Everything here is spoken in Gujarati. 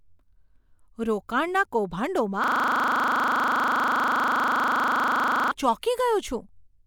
રોકાણના કૌભાંડોમાં હું ચોંકી ગયો છું.